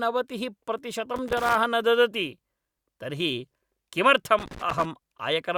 प्रतिशतं जनाः न ददति तर्हि किमर्थम् अहं आयकरं